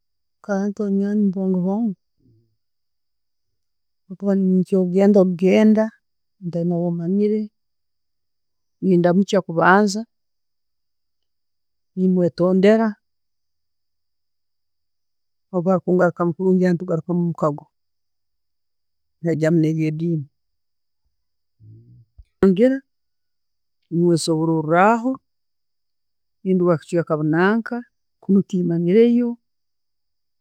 Kanti obunywani mubwongo bwange, nkuba nengenda genda, ntaina ha manyire, nendamukya kubanza, ne mwetondera, obwakungarukamu kurungi, ne'mugarukamu mukago naijamu ne'byediini. mwesoboraho, ndi wakichweka nanka, kunnu timanyireyo,